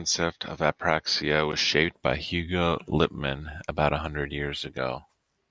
concept of apraxia was shaped by Hugo Liepmann about a hundred years ago.